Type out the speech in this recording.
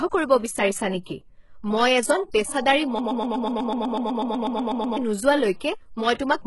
কৰিব বিচাৰিছা নেকি? মই এজন পেচাদাৰী ওলাই নোযোৱালৈকে মই তোমাক